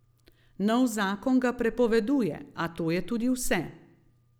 Nov zakon ga prepoveduje, a to je tudi vse.